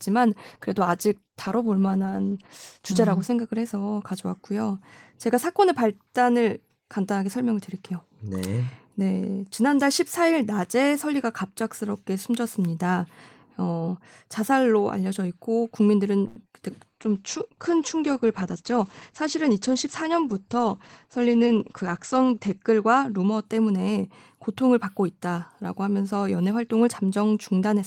지났지만 그래도 아직 다뤄볼 만한 주제라고 음. 생각을 해서 가져왔고요. 제가 사건의 발단을 간단하게 설명을 드릴게요. 네. 네. 지난달 14일 낮에 설리가 갑작스럽게 숨졌습니다. 어, 자살로 알려져 있고 국민들은 그때 좀큰 충격을 받았죠. 사실은 2014년부터 설리는 그 악성 댓글과 루머 때문에 고통을 받고 있다라고 하면서 연애 활동을 잠정 중단했습니다.